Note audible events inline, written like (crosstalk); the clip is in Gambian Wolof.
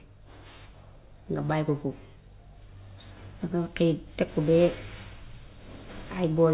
nga bàyyi ko foofu. Daŋa koy takk ba (hesitation) hay boori